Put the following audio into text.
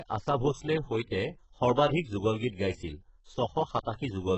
আশা ভোঁসলেৰ (৬৮৭ যুগল গীত) সৈতে সৰ্বাধিক যুগল গীত গাইছিল।